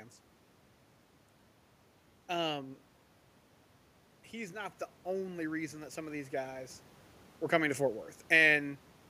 Rams um, he's not the only reason that some of these guys were coming to Fort Worth. And